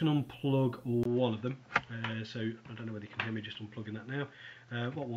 going to unplug one of them. Uh, so I don't know whether you can hear me just unplugging that now. Uh, what we'll